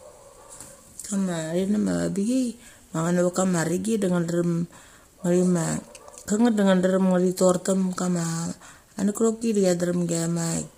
Ama thinem ava bichei nget navek kama renggi da ngnet ngcha drem chima, kenget da ngcha drem ngithi tortem. Kama nechkopki da chia drem gimai